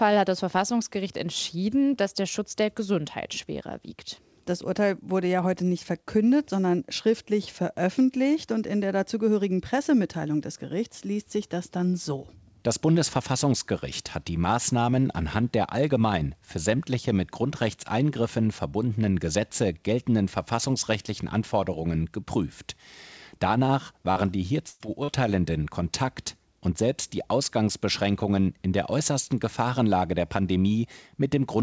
Fall hat das Verfassungsgericht entschieden, dass der Schutz der Gesundheit schwerer wiegt. Das Urteil wurde ja heute nicht verkündet, sondern schriftlich veröffentlicht und in der dazugehörigen Pressemitteilung des Gerichts liest sich das dann so. Das Bundesverfassungsgericht hat die Maßnahmen anhand der allgemein für sämtliche mit Grundrechtseingriffen verbundenen Gesetze geltenden verfassungsrechtlichen Anforderungen geprüft. Danach waren die hier zu beurteilenden Kontakt- und selbst die Ausgangsbeschränkungen in der äußersten Gefahrenlage der Pandemie mit dem